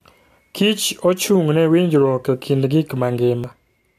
kich ochung'ne winjruok e kind gik mangima.